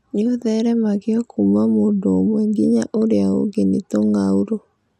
Nĩ ũtheremagio kuuma mũndũ ũmwe nginya ũrĩa ũngĩ nĩ tũng'aurũ.